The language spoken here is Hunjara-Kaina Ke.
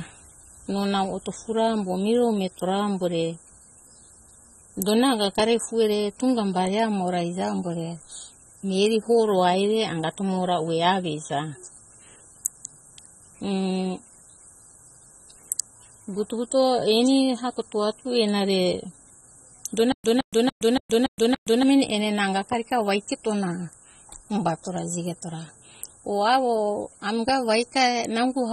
no nau otofu ra ambo miro mo mireto ra ambo re donda kakara ei fue re tumbari amo ora amo iji e mireri horo aire angato ra ue avo ehija ue vuto vuto eni ehako to ati ue na re donda meni ena na anga karika ikitona umbatora jigetora o avo ami ga vahika nango